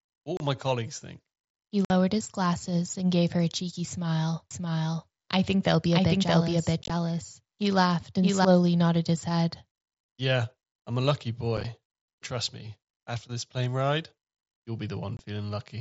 What will my colleagues think? He lowered his glasses and gave her a cheeky smile. I think they'll be a bit jealous. He laughed and slowly nodded his head. Yeah, I'm a lucky boy. Trust me, after this plane ride, you'll be the one feeling lucky.